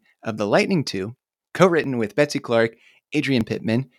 of the Lightning II, co written with Betsy Clark, Adrian Pittman,